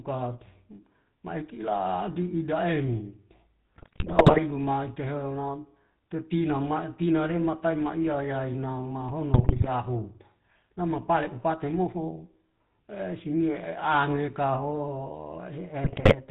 tuka miekila di idaeli nawai luma ekehena titinama tina dematai maiya yaina nama hono yahu, nama pale upate moho sini eane kaho ete ete